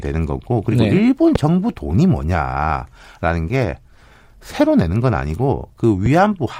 되는 거고 그리고 네. 일본 정부 돈이 뭐냐라는 게 새로 내는 건 아니고 그 위안부